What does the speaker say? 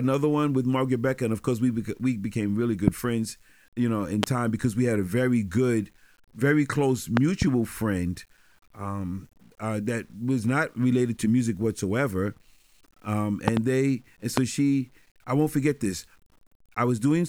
another one with Margaret Becker, and of course we we became really good friends, you know, in time because we had a very good, very close mutual friend um, uh, that was not related to music whatsoever, um, and they and so she I won't forget this. I was doing